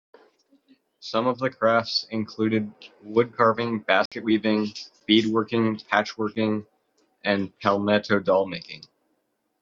Some of the crafts included woodcarving, basket weaving, beadworking, patchworking, and palmetto-doll making.